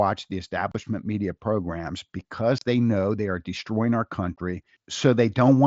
watch the establishment media programs because they know they are destroying our country. So they don't want